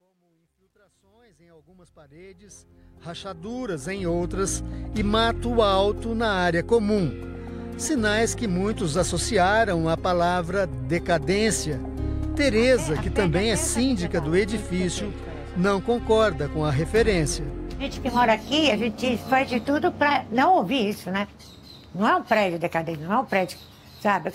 como infiltrações em algumas paredes, rachaduras em outras e mato alto na área comum. Sinais que muitos associaram à palavra decadência. Tereza, que também é síndica do edifício, não concorda com a referência. A gente que mora aqui, a gente faz de tudo para não ouvir isso, né? Não é um prédio decadente, não é um prédio. Sabe o